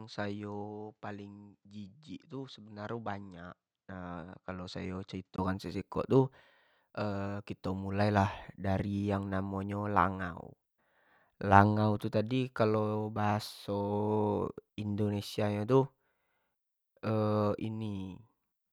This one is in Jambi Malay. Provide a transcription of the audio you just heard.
sayo paling jijik tu sebenar nyo tu banyak, nah kalo sayo ceritokan ekok-sekok tu kito mulai lah dari yang namo nyo langau, langau ko tadi kalua bahaso indonesia nyo tu ini